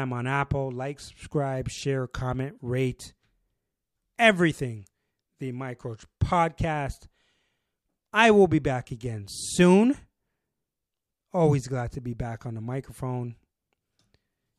I'm on Apple. Like, subscribe, share, comment, rate everything. The Mike Roach podcast. I will be back again soon. Always glad to be back on the microphone.